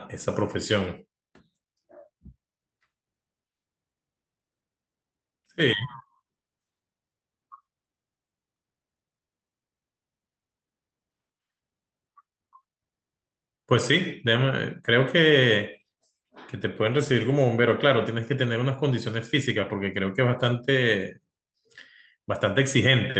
esa profesión. Sí, pues sí, déjame- creo que, que te pueden recibir como bombero. Claro, tienes que tener unas condiciones físicas porque creo que es bastante, bastante exigente,